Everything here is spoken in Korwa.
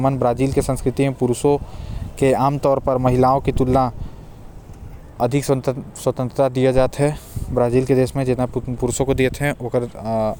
फुटबॉल म।